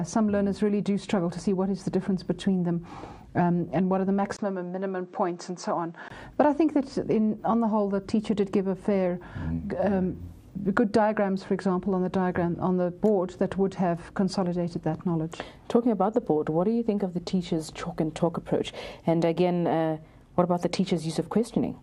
Some learners really do struggle to see what is the difference between them. Um, and what are the maximum and minimum points and so on. But I think that in, on the whole, the teacher did give a fair mm-hmm. um, good diagrams, for example, on the diagram on the board that would have consolidated that knowledge. Talking about the board, what do you think of the teacher's chalk and talk approach? And again, uh, what about the teacher's use of questioning?